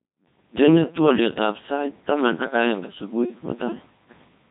Indenee twoliotab sait taman ak aeng subui mutai